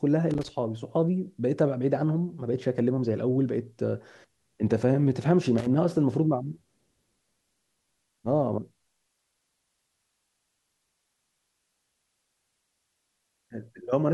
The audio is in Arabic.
كلها الا صحابي صحابي بقيت ابقى بعيد عنهم ما بقتش اكلمهم زي الاول بقيت آه، انت فاهم ما تفهمش مع انها اصلا المفروض مع اه اللي هم ناس